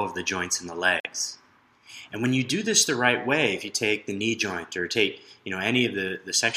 of the joints in the legs. And when you do this the right way, if you take the knee joint or take you know any of the, the sections